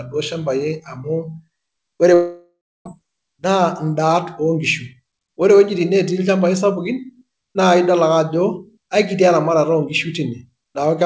iladuoo shambai amu ore naa indaat oonkishu, ore iweujitin neetii ilchambai sapukin naa idol ake ajo aikiti eramatata oonkishu teine neeku